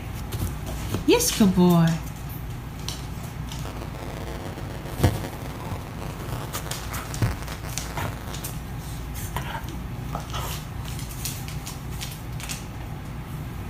Yes, good boy.